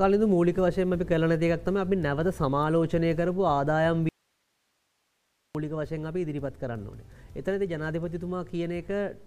කලින් මූලික වශයෙන් අපි කරන දෙයක්තම අපි නැවත සමාලෝචනය කරපු ආදායම් මූලික වශයෙන් අපි ඉදිරිපත් කරන්න ඕන. එතනති ජනාධිපතිතුමා කියන එක